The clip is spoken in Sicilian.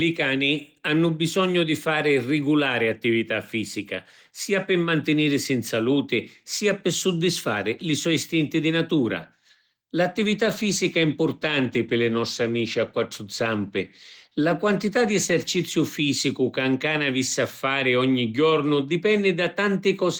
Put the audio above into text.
cani hannu bisognu di fari rigulari attività fisica, sia pi mantinìrisi in saluti, sia pi suddisfari li so’ istinti di natura. L’attività fisica è mpurtanti pi li nostri amici a quattru zampi. La quantità di eserciziu fìsicu ca ‘n cani avissi a fari ogni jornu dipenni da tanti cosi